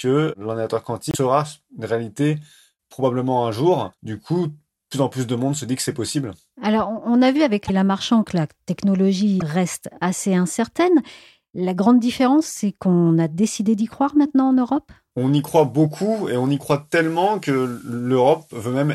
que l'ordinateur quantique sera une réalité probablement un jour. Du coup, plus en plus de monde se dit que c'est possible. Alors, on a vu avec Leila Marchand que la technologie reste assez incertaine. La grande différence, c'est qu'on a décidé d'y croire maintenant en Europe On y croit beaucoup et on y croit tellement que l'Europe veut même